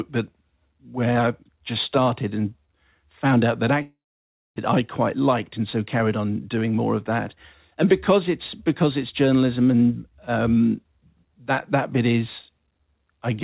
that where I just started and found out that actually I quite liked, and so carried on doing more of that. And because it's because it's journalism and um, that that bit is, I